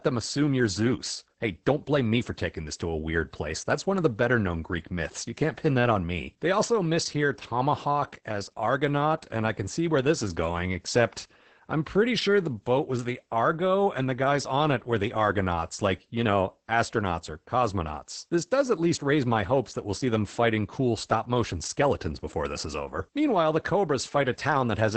them assume you're Zeus. Hey, don't blame me for taking this to a weird place. That's one of the better known Greek myths. You can't pin that on me. They also mishear Tomahawk as Argonaut, and I can see where this is going, except I'm pretty sure the boat was the Argo and the guys on it were the Argonauts, like, you know, astronauts or cosmonauts. This does at least raise my hopes that we'll see them fighting cool stop motion skeletons before this is over. Meanwhile, the Cobras fight a town that has